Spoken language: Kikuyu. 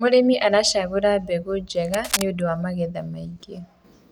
mũrĩmi aracagura mbegũ njega nĩũndũ wa magetha maĩngi